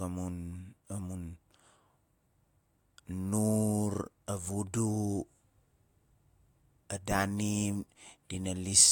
amun amun nur, a vudu, a danim diva lis